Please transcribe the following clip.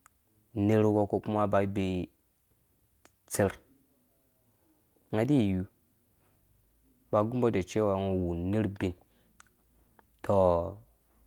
nerwɔ ko kuma aba bei tser nga de yiwu ba gumbɔ decewa ngɔ wu nerbin toh